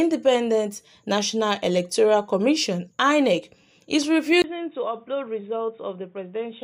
Independent National Electoral Commission, INEC, is refusing to upload results of the presidential